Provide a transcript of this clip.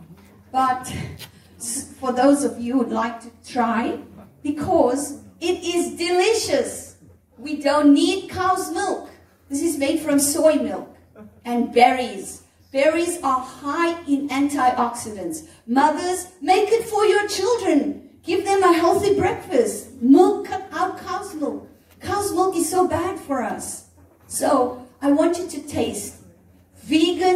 but for those of you who'd like to try, because it is delicious. We don't need cow's milk. This is made from soy milk and berries. Berries are high in antioxidants. Mothers, make it for your children. Give them a healthy breakfast. Milk, cut out cow's milk. Cow's milk is so bad for us. So I want you to taste. Vegan